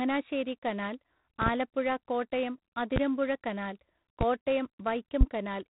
Changanassery canal, Alappuzha Kottayam Athirampuzha canal, Kottayam Vaikom canal